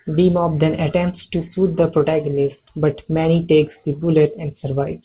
D-Mob then attempts to shoot The Protagonist but Manny takes the bullet and survives.